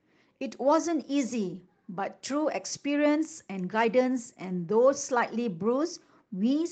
it wasn't easy but through experience and guidance and though slightly bruise we